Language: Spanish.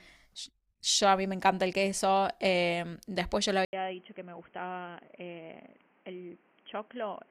yo a mí me encanta el queso. Eh, después yo le había dicho que me gustaba eh, el choclo,